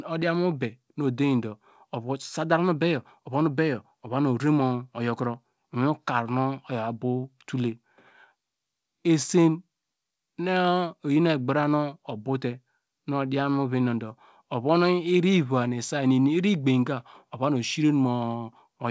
ube nu odien du okro saden ubeyor ovan obeyon ovon oreremu yorkno mi iwin okar nu oya ova botole esen nu oyi egbara nu ubow te nu odian mu oveninu du oyon ini iva nu isay nu ini iri egbany ke ovan nu sire mu